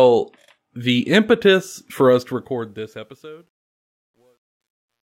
the impetus for us to record this episode was the drop